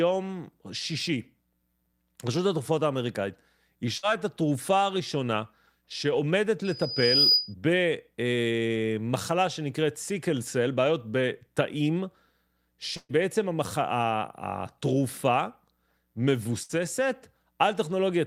ביום שישי, רשות התרופות האמריקאית, אישרה את התרופה הראשונה שעומדת לטפל במחלה שנקראת סיקל סל, בעיות בתאים, שבעצם המח... התרופה מבוססת על טכנולוגיית